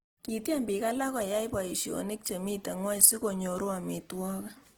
kityem biik alak koyai boisionik chemito ng'weny sikunyoru amitwogik